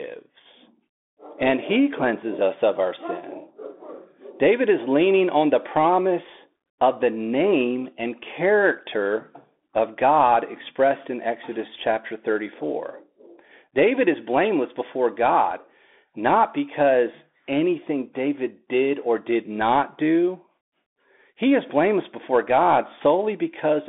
forgives and He cleanses us of our sin. David is leaning on the promise of the name and character of God expressed in Exodus chapter 34. David is blameless before God, not because anything David did or did not do. He is blameless before God solely because